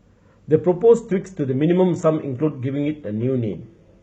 the proposed tweaks to the Minimum Sum include giving it a new name